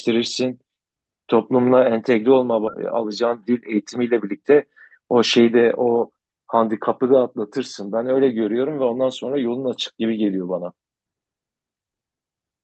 geliştirirsin. Toplumla entegre olmaya e, alacağın dil eğitimiyle birlikte o şeyde o handikapı da atlatırsın. Ben öyle görüyorum ve ondan sonra yolun açık gibi geliyor bana.